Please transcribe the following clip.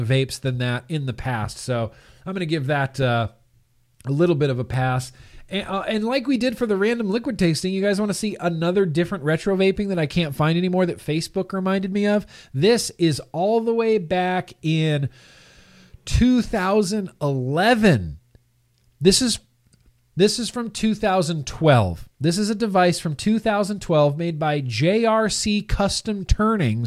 vapes than that in the past. So I'm going to give that uh, a little bit of a pass. And, uh, and, like we did for the random liquid tasting, you guys want to see another different retro vaping that I can't find anymore that Facebook reminded me of? This is all the way back in 2011. This is this is from 2012. This is a device from 2012 made by JRC Custom Turnings.